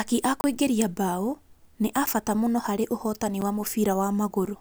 Athaki a kũingĩria mbaũ nĩ a bata mũno harĩ ũhotani wa mũbira wa magũrũ